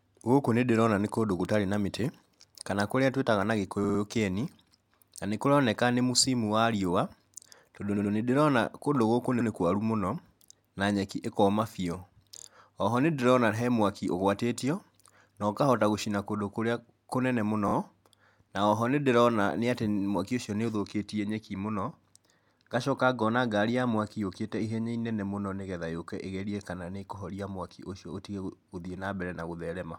Gũkũ nĩ ndĩrona nĩ kũndũ gũtarĩ na mĩtĩ, kana kũrĩa tũĩtaga na Gĩkũyũ kĩeni, na nĩ kũroneka nĩ musimu wa riũa, tondũ nĩ ndĩrona kũndũ gũkũ nĩ kwaru mũno, na nyeki ĩkoma biũ. Oho nĩ ndĩrona he mwaki ũgwatĩtio, na ũkahota gũcina kũndũ kũrĩa kũnene mũno, na oho nĩ ndĩrona nĩ atĩ mwaki ũcio nĩ ũthũkĩtie nyeki mũno. Ngacoka ngona ngari ya mwaki yũkĩte ihenya inene mũno nĩgetha yũke ĩgerie kana nĩ ĩkũhoria mwaki ũcio ũtige gũthiĩ na mbere na gũtherema.